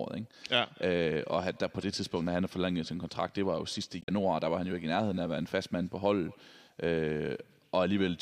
året. Ikke? Ja. Øh, og der på det tidspunkt, når han forlænget sin kontrakt, det var jo sidste januar, der var han jo ikke i nærheden af at være en fast mand på holdet. Øh, og alligevel